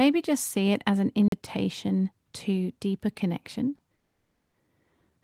Maybe just see it as an invitation to deeper connection,